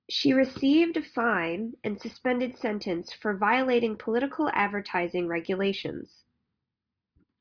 She received a fine and suspended sentence for violating political advertising regulations.